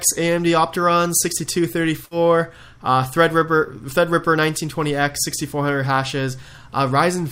AMD Opteron 6234, uh, Threadripper Threadripper 1920X 6400 hashes, uh, Ryzen